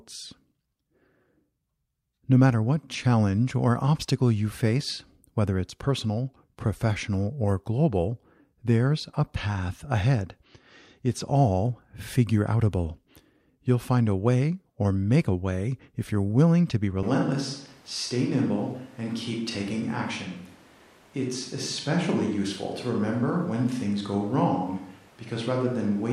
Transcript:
quotes No matter what challenge or obstacle you face, whether it's personal, professional, or global, there's a path ahead. It's all figure outable. You'll find a way or make a way if you're willing to be relentless, stay nimble, and keep taking action. It's especially useful to remember when things go wrong because rather than